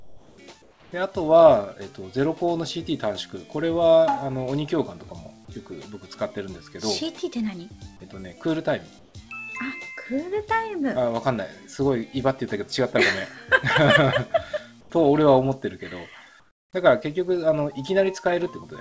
であとは、えっと、ゼロコの CT 短縮これはあの鬼教官とかもよく僕使ってるんですけど CT って何えっとねクールタイムあクールタイムあ分かんないすごい威張って言ったけど違ったらごめん と俺は思ってるけどだから結局あのいきなり使えるってことだ